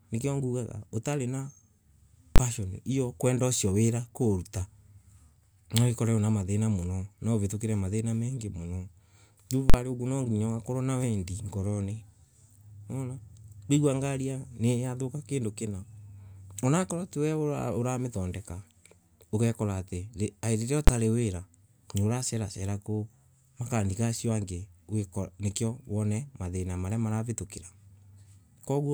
Nikio ngugaga utari na passion hio ya kwenda wira na kuuruta niwikore na mathina muno mengi muno. niuvitukire mathina mengii muno, riu varia nwanginya ukorwe na wendi ngororeri niwona?, wakorwa ngari ya thoka kindu kina ana wakorwa tiwe urami thondeka ugakora ati riria utari wira niura cera cera kwi makanika acio angi wone uria marathondeka,